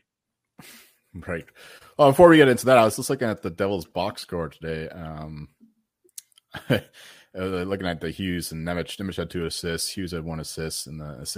Right. Well, oh, before we get into that, I was just looking at the Devils box score today. Um, uh, looking at the Hughes and Nemec. Nemec had two assists. Hughes had one assist and a